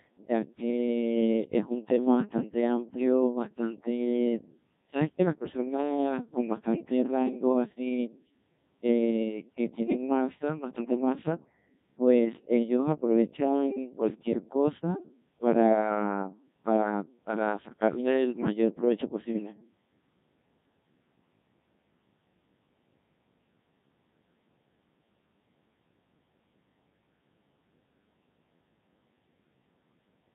ya que es un tema bastante amplio, bastante, sabes que las personas con bastante rango así, eh, que tienen masa, bastante masa, pues ellos aprovechan cualquier cosa para, para, para sacarle el mayor provecho posible.